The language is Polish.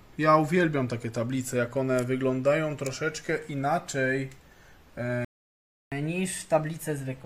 Ja uwielbiam takie tablice, jak one wyglądają troszeczkę inaczej e, niż tablice zwykłe.